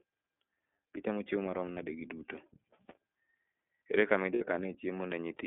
Gichamo chiemo marom nade giduto? Ere kama ijakane chiemo ne nyithindi